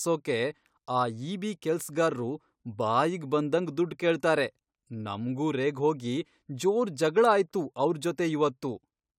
ಪರಿಹರ್ಸೋಕೆ ಆ ಇ.ಬಿ. ಕೆಲ್ಸ್ಗಾರ್ರು ಬಾಯಿಗ್ ಬಂದಂಗ್ ದುಡ್ಡ್ ಕೇಳ್ತಾರೆ. ನಮ್ಗೂ ರೇಗ್ಹೋಗಿ ಜೋರ್ ಜಗ್ಳ ಆಯ್ತು ಆವ್ರ್ ಜೊತೆ ಇವತ್ತು.